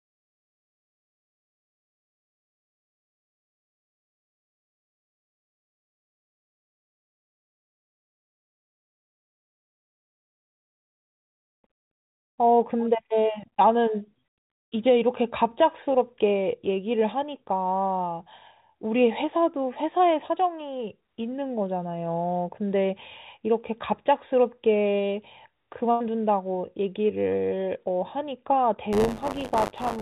어, 근데 나는 이제 이렇게 갑작스럽게 얘기를 하니까 우리 회사도 회사의 사정이 있는 거잖아요. 근데 이렇게 갑작스럽게 그만둔다고 얘기를 어, 하니까 대응하기가 참